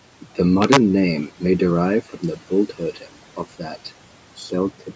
The modern name may derive from the bull totem of that Celtiberian